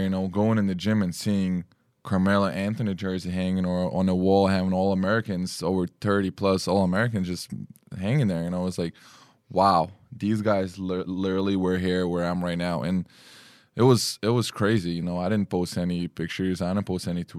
you know, going in the gym and seeing Carmelo Anthony jersey hanging or on the wall having All Americans over 30 plus All Americans just hanging there. And I was like, wow, these guys literally were here where I'm right now. And it was it was crazy. You know, I didn't post any pictures. I didn't post any